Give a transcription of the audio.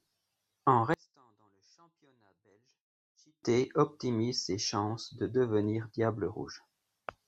En restant dans le championnat belge, Tchité optimise ses chances de devenir diable rouge.